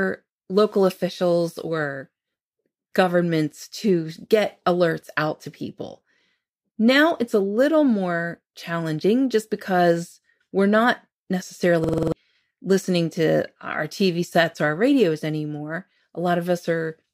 local officials or governments to get alerts out to people. Now it's a little more challenging just because we're not necessarily listening to our TV sets or our radios anymore. A lot of us are